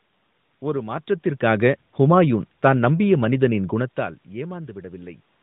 ஒரு மாற்றத்திற்காக, ஹுமாயூன் தான் நம்பிய மனிதனின் குணத்தால் ஏமாந்துவிடவில்லை.